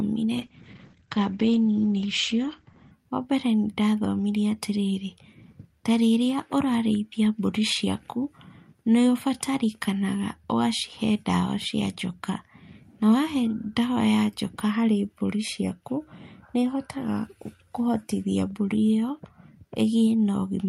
ndathomire kambĩ-inĩ icio, wa mbere nĩ ndathomire atĩ rĩrĩ, ta rĩrĩa ũrarĩithia mbũri ciaku, nĩ ũbatarĩkanaga ũgacihe ndawa cia njoka. Na wahe ndawa ya njoka harĩ mbũri ciaku, nĩ ĩhotaga kũhotithia mburi ĩyo ĩgĩe na ũgima